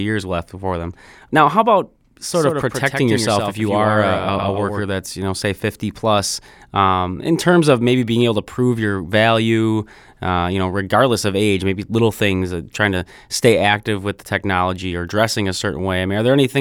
years left before them. Now, how about sort of protecting yourself if you are a, a worker that's you know say 50 plus um, in terms of maybe being able to prove your value uh, you know regardless of age maybe little things uh, trying to stay active with the technology or dressing a certain way i mean are there any things